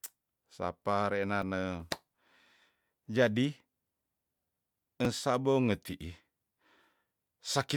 sapa rena ne jadi e sabong ne tii saki